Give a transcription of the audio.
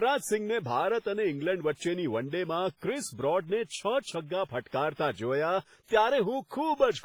યુવરાજ સિંહને ભારત અને ઇંગ્લેન્ડ વચ્ચેની વન ડેમાં ક્રિસ બ્રોડને છ છગ્ગા ફટકારતા જોયા, ત્યારે હું ખૂબ જ